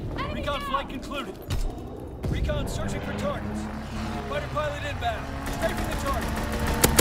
Recon flight concluded. Recon searching for targets. Fighter pilot inbound.